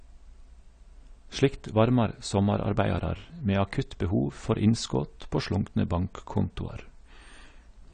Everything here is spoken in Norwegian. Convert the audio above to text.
Slikt varmar sommararbeidarar med akutt behov for innskot på slunkne bankkontoar.